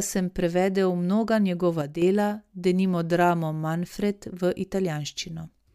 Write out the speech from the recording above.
sem prevedel mnoga njegova dela, denimo dramo Manfred, v italijanščino.